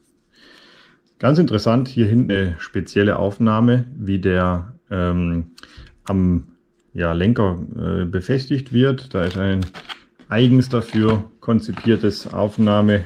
Ganz interessant, hier hinten eine spezielle Aufnahme, wie der ähm, am ja, Lenker äh, befestigt wird. Da ist ein eigens dafür konzipiertes Aufnahmestück